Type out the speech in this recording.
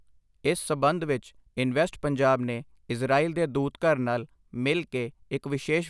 ਇਸ ਸੰਬੰਧ ਵਿੱਚ ਇਨਵੈਸਟ ਪੰਜਾਬ ਨੇ ਇਜਰਾਇਲ ਦੇ ਦੂਤਘਰ ਨਾਲ ਮਿਲ ਕੇ ਇੱਕ ਵਿਸ਼ੇਸ਼